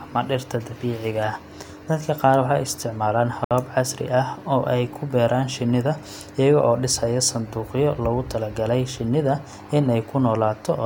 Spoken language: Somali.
ama dhirta dabiiciga ah. Dadka qaar waxay isticmaalaan habab casri ah oo ay ku beeraan shinnida, iyaga oo dhisaya sanduuqyo loogu talagalay shinnida in ay ku noolaato